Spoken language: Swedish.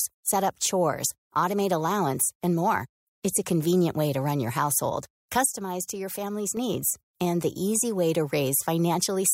set up chores, automate allowance, and more. It's a convenient way to run your household, customized to your family's needs, and the easy way to raise financially